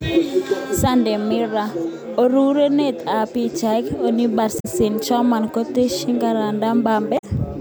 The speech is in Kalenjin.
(Sunday Morror) Arorunet ab pichait, Ani Paris St-Germain koteschin kandaras Mbappe?